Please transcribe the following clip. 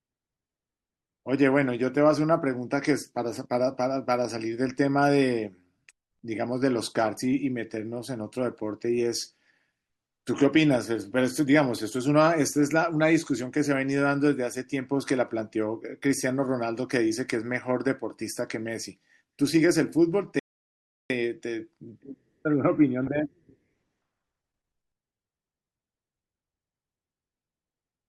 Oye, bueno, yo te voy a hacer una pregunta que es para, para, para, para salir del tema de, digamos, de los karts y, y meternos en otro deporte y es, ¿tú qué opinas? Pues, Pero esto, digamos, esto es una, esta es la, una discusión que se ha venido dando desde hace tiempos que la planteó eh, Cristiano Ronaldo que dice que es mejor deportista que Messi. ¿Tú sigues el fútbol? ¿Te, te, te- alguna opinión de,